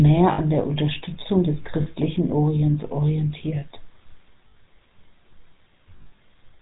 primär an der Unterstützung des Christlichen Orients orientiert.